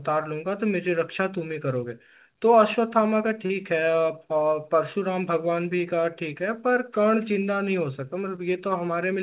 अवतार लूंगा तो मेरी रक्षा तुम ही करोगे तो अश्वत्थामा का ठीक है और और परशुराम भगवान भी का ठीक है पर कर्ण जिंदा नहीं हो सकता मतलब ये तो हमारे में